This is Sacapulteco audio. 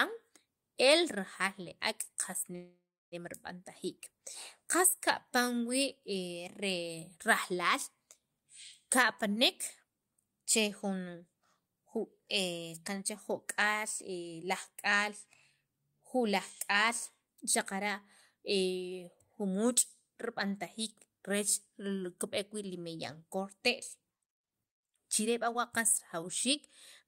el rajaal le ak' qas nem rib'antajiik qas kapan wii' re rajlaal kapanek che jun ju' qana' chiran jo'k'aal lajk'aal, ju'laj k'aal xaqara' jumuuch' rib'antajiik reech kib'eek wii' li meyan korte'l chire b'awa' rajawxiik